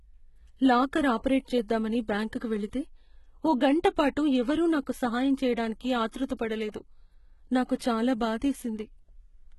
Locker operate చేద్దామని బ్యాంకుకి వెళితే, ఓ గంట పాటు ఎవరూ నాకు సహాయం చేయడానికి ఆత్రుతపడలేదు. నాకు చాలా బాధేసింది.